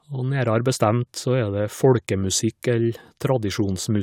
Og nærere bestemt så er det folkemusikk eller tradisjonsmusikk.